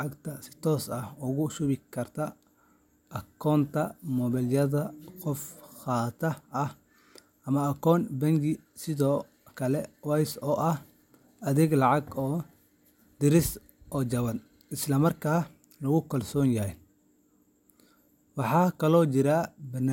lacagta si toos ah ugu shubi kara akoonka moobaylka qofka qaataha ah ama akoon bangi, sidoo kale Wise oo ah adeeg lacag diris oo jaban isla markaana lagu kalsoon yahay. Waxaa kaloo jira